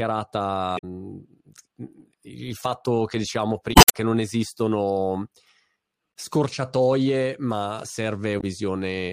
chiacchierata mh, mm, il fatto che dicevamo prima che non esistono scorciatoie, ma serve visione